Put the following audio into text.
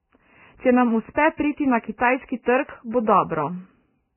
Če nam uspe priti na kitajski trg, bo dobro.